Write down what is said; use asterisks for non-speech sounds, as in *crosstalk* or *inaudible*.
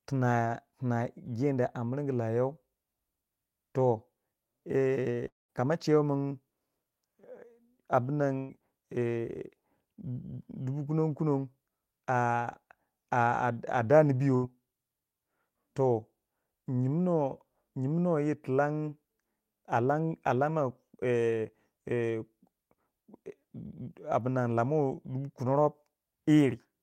tina tina jeni a minringyi layau toh yeh ka ma chewe min ye abunnan yidubu kunon kunon a a a da nibiyo toh nyininuwa nyininuwa yir ti lan a lan alanma *hesitation* e *hesitation* landuwiyo dubu kunorob yi iri